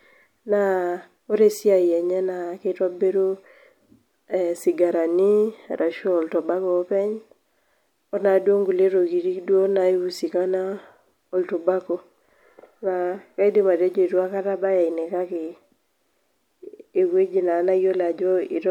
naa ore esiai enye naa keitobiru sigarani arashu, oltabaco openy, okulie tokitin anaa duo naaji, naisikana oltabaco, naa kaidim atejo eitu aikata abaya ine kaake ewueji naa nayiolo ajo